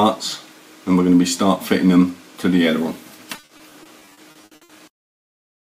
parts and we're going to be start fitting them to the aileron.